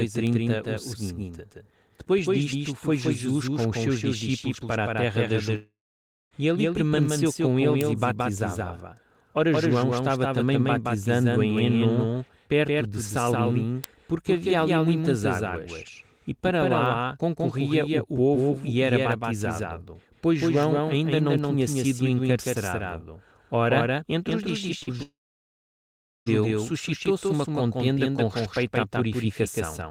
a 30 o seguinte: depois disto, foi Jesus com os seus discípulos para a terra da Judeia e ali permaneceu com eles e batizava. Ora, João estava também batizando em Enon, perto de Salim, porque havia ali muitas águas, e para lá concorria o povo e era batizado, pois João ainda não tinha sido encarcerado. Ora, entre os discípulos de judeu suscitou-se uma contenda com respeito à purificação